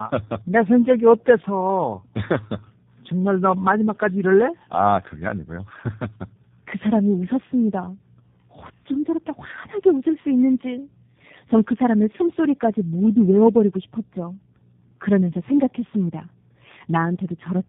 내 성격이 어때서? 정말 너 마지막까지 이럴래? 아, 그게 아니고요. 그 사람이 웃었습니다. 어쩜 저렇게 환하게 웃을 수 있는지. 전 그 사람의 숨소리까지 모두 외워버리고 싶었죠. 그러면서 생각했습니다. 나한테도 저렇게